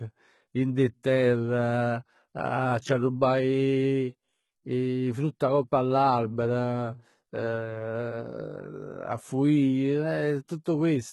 Dint pe terre a c'arrubbà 'e 'e frutt acopp all'alber, a fuji. Tutto questo.